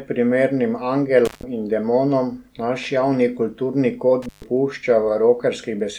neprimernim angelom in demonom naš javni kulturni kod dopušča v rokerskih